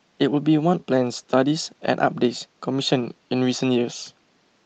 it would be one plans studies and updates commissioned in recent years